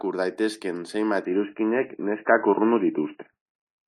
daitezkeen zenbait iruzkinek neskak urrundu dituzte.